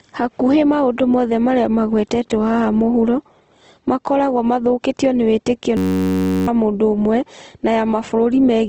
Hakuhĩ maũndũ mothe marĩa magwetetwo haha mũhuro, makoragwo mathũkĩtio nĩ wĩtĩkio mũndũ ũmwe ũmwe na ya mabũrũri megiĩ